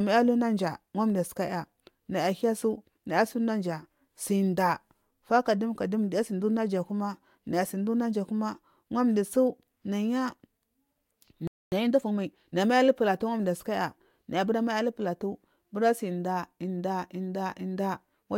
amaiyi ali naija wanu umjiyi asokaya naya aluya su naya asi nayaa siyi inda fa kadum ka dum unaija kuma wani umdu su nayiya nayi inda afun mai nayi amayi ali platu wanu mdiyi askaya naya amayi ali platu su bra soyi inda inda inda